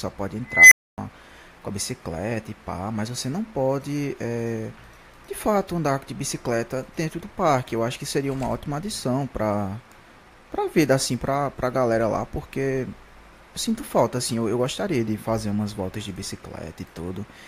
só pode a, com a bicicleta e pá, mas você não pode, é, de fato, andar de bicicleta dentro do parque. Eu acho que seria uma ótima adição para para vida, assim, para para a galera lá, porque eu sinto falta, assim, eu, eu gostaria de fazer umas voltas de bicicleta e tudo.